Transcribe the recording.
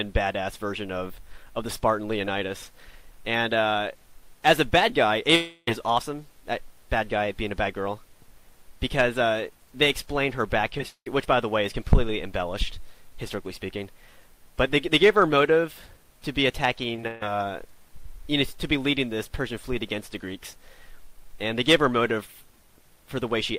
badass version of of the Spartan Leonidas. And uh, as a bad guy, Eva is awesome. That bad guy being a bad girl, because uh, they explain her back history, which by the way is completely embellished, historically speaking. But they they gave her motive to be attacking, uh, you know, to be leading this Persian fleet against the Greeks, and they gave her motive for the way she